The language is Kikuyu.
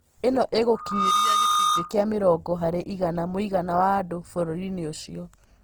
Īno ĩgũkinyĩria gĩcunjĩ kĩa mĩrongo harĩ igana mũigana wa andũ bũrũri-inĩ ũcio